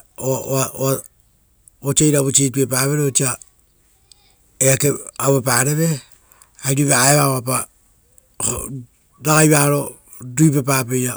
aue vosa iravu situepa osia oavu purapareve. Oia ragai